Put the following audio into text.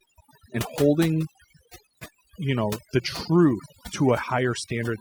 and holding, you know, the truth to a higher standard